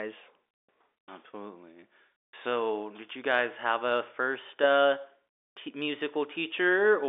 highs absolutely so did you guys have a first uh t- musical teacher